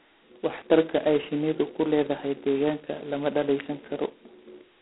Waxtarka ay shinnidu ku leedahay deegaanka lama dhayalsan karo.